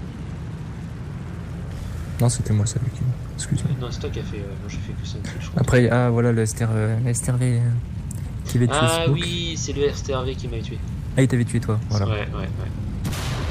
Non, c'était moi ça, 8 kilos. Excuse-moi. Non, c'est toi qui as fait. Euh, moi, j'ai fait que ça. Après, ah, voilà le, STR, euh, le STRV qui avait tué. Ah oui, c'est le STRV qui m'avait tué. Ah, il t'avait tué, toi. Voilà. Ouais, ouais, ouais.